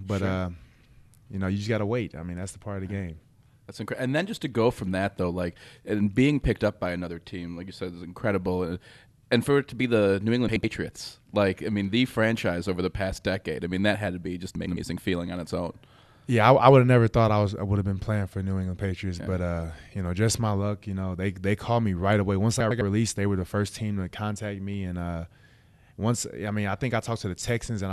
but sure. uh, you know, you just got to wait. I mean, that's the part of the game. That's incredible. And then just to go from that though, like and being picked up by another team, like you said, is incredible. And, and for it to be the New England Patriots, like I mean, the franchise over the past decade, I mean, that had to be just an amazing feeling on its own. Yeah, I, I would have never thought I was I would have been playing for New England Patriots, yeah. but uh, you know, just my luck. You know, they they called me right away once I got released. They were the first team to contact me, and uh, once I mean I think I talked to the Texans and I